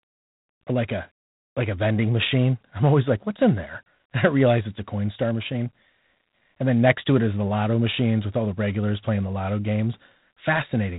or like a like a vending machine. I'm always like, "What's in there?" And I realize it's a Coinstar machine. And then next to it is the lotto machines with all the regulars playing the lotto games. Fascinating